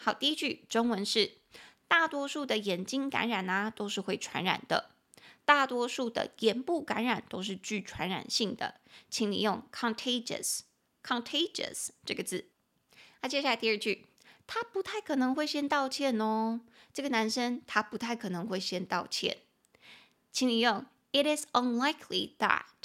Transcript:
好，第一句中文是：大多数的眼睛感染啊，都是会传染的。大多数的眼部感染都是具传染性的。请你用 contagious contagious 这个字。那接下来第二句。他不太可能会先道歉哦。这个男生他不太可能会先道歉，请你用 "It is unlikely that"